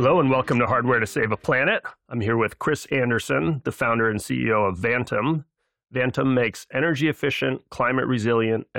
Hello and welcome to Hardware to Save a Planet. I'm here with Chris Anderson, the founder and CEO of Vantem. Vantem makes energy efficient, climate resilient,